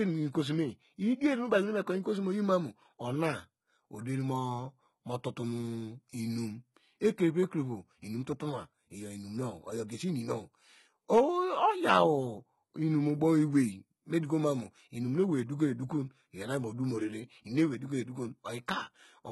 mu ikosome, idier mekwe mu ikosome oyi mamu ona oderi mu tutuinum, ekrevo, ekrevo inum tutuwa oyo gesi ininu owei oya inum mubow ewei modukumuma inu nu ewei edoko, edokon iyor inu oyi odumurere, inum nu edoko edoko oyika